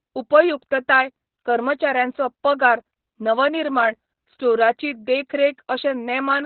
उपयुक्तताय, कर्मचाऱ्यांचो पगार, नवनिर्माण, स्टोराची देखरेख अशे नेमान